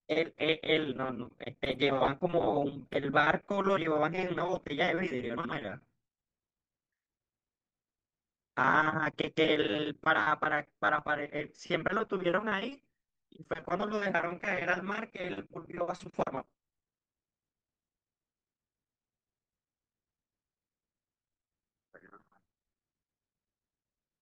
el, el, el- no, no, este, llevaban como un- el barco, lo llevaban en una botella de vidrio, ¿no era? Ah, que, que el, para, para, para, para- eh, siempre lo tuvieron ahí y fue cuando lo dejaron caer al mar que él volvió a su forma.